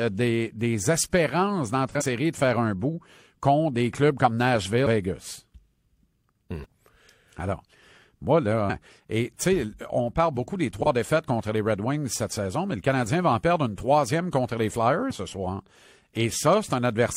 euh, des, des espérances d'entrer série et de faire un bout contre des clubs comme Nashville Vegas. Hmm. Alors, moi, là, et tu sais, on parle beaucoup des trois défaites contre les Red Wings cette saison, mais le Canadien va en perdre une troisième contre les Flyers ce soir. Et ça, c'est un adversaire